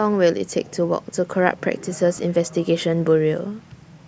Long Will IT Take to Walk to Corrupt Practices Investigation Bureau